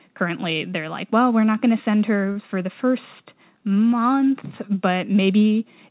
currently they're like well we're not going to send her for the first month, but maybe